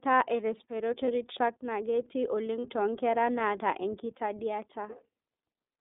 e respiratory tract na ketii oleng tonkera naata enkitandiata.